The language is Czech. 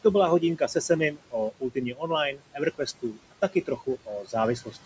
to byla hodinka se Semim o Ultimě Online, EverQuestu a taky trochu o závislosti.